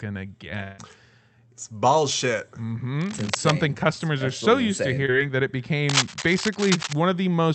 again. It's bullshit. Mm-hmm. It's something customers it's are so used to hearing that it became basically one of the most